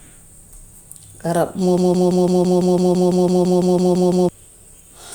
Bann rab moo